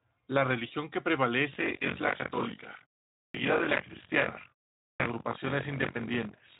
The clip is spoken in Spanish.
La religión que prevalece es la católica, seguida de la "cristiana", agrupaciones independientes.